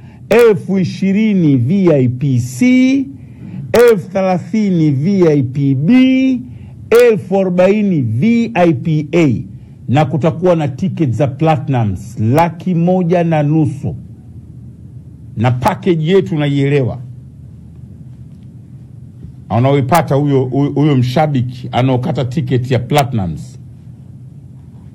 elfu ishirini VIPC, elfu thelathini VIPB, elfu arobaini VIPA na kutakuwa na tiket za platinums laki moja na nusu, na package yetu unaielewa anaoipata huyo huyo mshabiki anaokata tiketi ya platinums